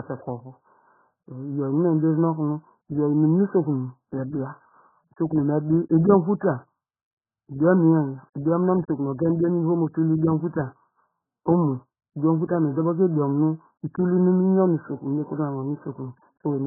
kose ovu iyor inum mi derin okunu, iyor inum nu usokun me dia, usokun me dia idiom vutam, idiom yor yor, idiom onu usokun ogen odiom ken ivom nu otul idiom vutam omo, idiom vutam yor ija boko idiom nu otul nu inum mu inwin onu usokun nu me kotu mam mu onu usokun eni